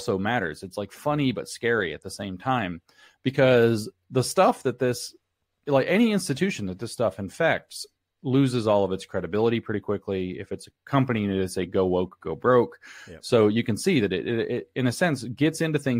also matters. It's like funny but scary at the same time, because the stuff that this, like any institution that this stuff infects, loses all of its credibility pretty quickly if it's company and it's a go woke go broke yep. so you can see that it, it, it, in a sense gets into things